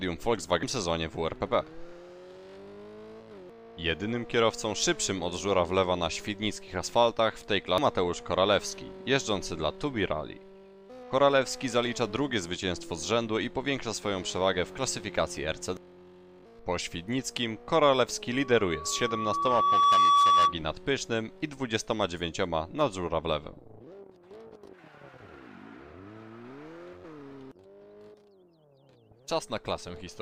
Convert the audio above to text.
Volkswagena tym sezonie WRPP. Jedynym kierowcą szybszym od Żurawlewa na świdnickich asfaltach w tej klasie Mateusz Koralewski, jeżdżący dla Tubi Rally. Koralewski zalicza drugie zwycięstwo z rzędu i powiększa swoją przewagę w klasyfikacji RC2. Po Świdnickim Korolewski lideruje z 17 punktami przewagi nad Pysznym i 29 nad Żurawlewem. Czas na klasę